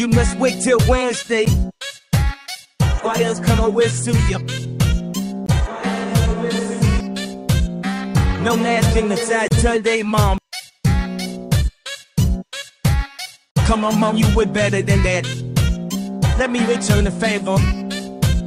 must wait till Wednesday. Why else come over to you. No masking aside, tell they mom. Come on, mom, you were better than that. Let me return the favor.